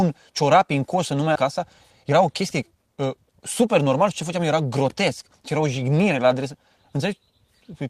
pun ciorapi în coș, să nu mai casa, era o chestie uh, super normal și ce făceam eu era grotesc, era o jignire la adresa. Înțelegi? Păi,